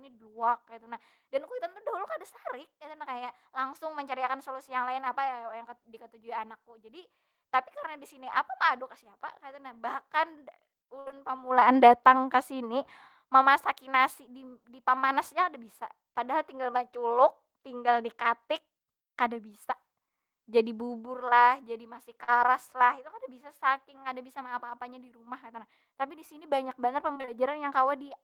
ini, diluak kaytu nah. Dan kuitan tu dahulu kada sarik, kaytu nah. Kaya langsung mencariakan solusi yang lain. Apa ya yo yang dikatujui anak ku? Jadi, tapi karena di sini apa maadu ka siapa, kaytu nah. Bahkan ulun pamulaan datang ka sini, mamasaki nasi di- di pamanas aja kada bisa. Padahal tinggal manculuk, tinggal dikatik, kada bisa. Jadi bubur lah, jadi masih karas lah. Itu kada bisa, saking kada bisa maapa- apa nya di rumah kaytu nah. Tapi di sini banyak banar pembelajaran yang kawa di-